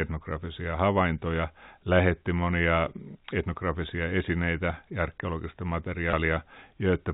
etnografisia havaintoja, lähetti monia etnografisia esineitä ja arkeologista materiaalia